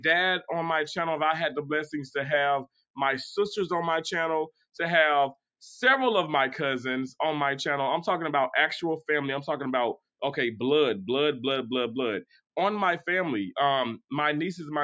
dad on my channel. I had the blessings to have my sisters on my channel, to have several of my cousins on my channel. I'm talking about actual family. I'm talking about okay, blood, blood, blood, blood, blood on my family. Um, my nieces, my